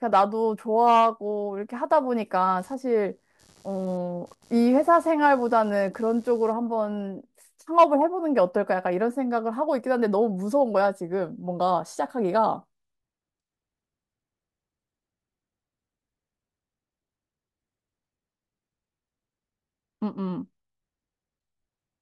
그냥 나도 좋아하고, 이렇게 하다 보니까 사실, 어, 이 회사 생활보다는 그런 쪽으로 한번 창업을 해보는 게 어떨까? 약간 이런 생각을 하고 있긴 한데 너무 무서운 거야, 지금. 뭔가 시작하기가. 응응